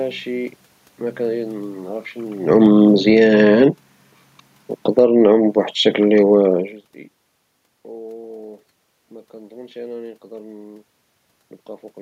ماشي مكنعرفشي نعوم نقدر نعوم بواحد الشكل اللي هو جزئي او مكنضنش انني نبقا فوق